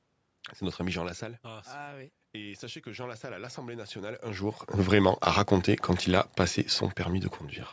C'est notre ami Jean Lassalle. Ah. ah, oui. Et sachez que Jean Lassalle, à l'Assemblée nationale, un jour, vraiment, a raconté quand il a passé son permis de conduire.